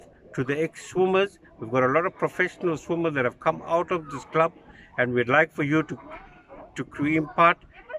to the ex swimmers. We've got a lot of professional swimmers that have come out of this club, and we'd like for you to, to impart